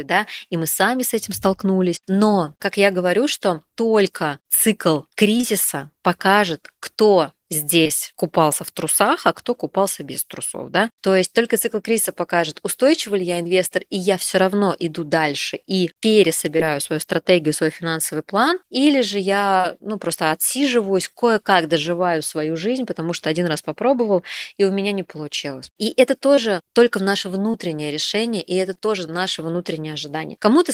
да, и мы сами с этим столкнулись. Но, как я говорю, что только цикл кризиса покажет, кто здесь купался в трусах, а кто купался без трусов. Да? То есть только цикл кризиса покажет, устойчивый ли я инвестор, и я все равно иду дальше и пересобираю свою стратегию, свой финансовый план, или же я ну, просто отсиживаюсь, кое-как доживаю свою жизнь, потому что один раз попробовал, и у меня не получилось. И это тоже только наше внутреннее решение, и это тоже наше внутреннее ожидание. Кому-то